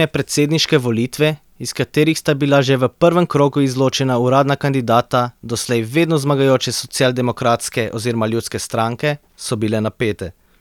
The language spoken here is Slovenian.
predsedniške volitve, iz katerih sta bila že v prvem krogu izločena uradna kandidata doslej vedno zmagujoče socialdemokratske oziroma ljudske stranke, so bile napete.